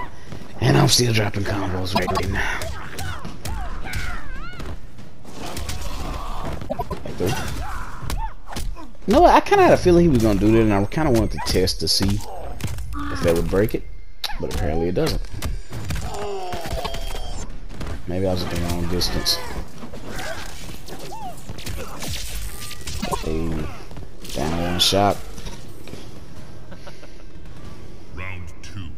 And I'm still dropping combos with Right now. You know what? I kind of had a feeling he was going to do that, and I kind of wanted to test to see if that would break it, but apparently it doesn't. Maybe I was at the wrong distance. Hey, down one shot. Round two,